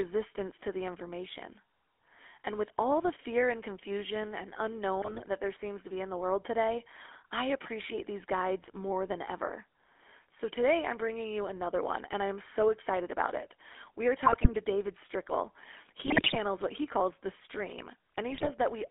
resistance to the information. And with all the fear and confusion and unknown that there seems to be in the world today, I appreciate these guides more than ever. So today I'm bringing you another one, and I am so excited about it. We are talking to David Strickel. He channels what he calls the stream. And he says that we